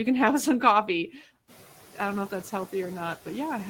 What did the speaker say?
you can have some coffee. I don't know if that's healthy or not, but yeah, I